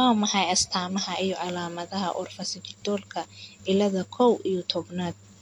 Waa maxay astamaha iyo calaamadaha Orofaciodigitalka cilada kow iyo tobnaad?